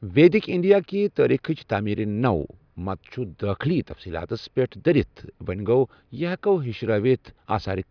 ویدک India کہِ تاریخٕچ تعمیرِ نَومت چھُ دٲخلی تفصیلاتس پٮ۪ٹھ دٔرِتھ، وۅں گوٚو یہ ہٮ۪کو ہِشرٲوِتھ آثار